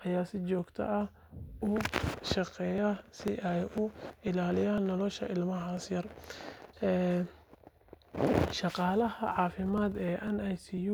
ayaa si joogto ah u shaqeeya si ay u ilaaliyaan nolosha ilmahaas yar. Shaqaalaha caafimaadka ee NICU,